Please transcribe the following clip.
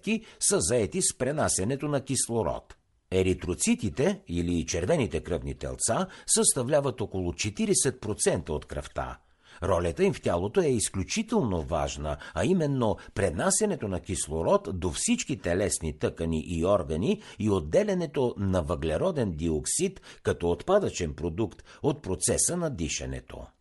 са заети с пренасенето на кислород. Еритроцитите или червените кръвни телца съставляват около 40% от кръвта – Ролята им в тялото е изключително важна, а именно пренасенето на кислород до всички телесни тъкани и органи и отделянето на въглероден диоксид като отпадъчен продукт от процеса на дишането.